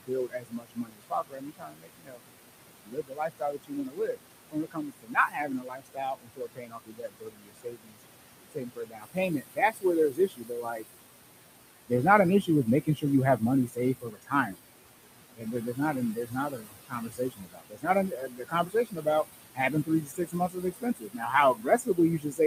build as much money as possible. Right? I mean, trying to make you know live the lifestyle that you want to live. But when it comes to not having a lifestyle, ensure paying off your debt, building your savings, saving for a down payment, that's where there's issue. But like, there's not an issue with making sure you have money saved for retirement. there's not a, there's not a conversation about there's not a, a conversation about having three to six months of expenses. Now, how aggressively you should save up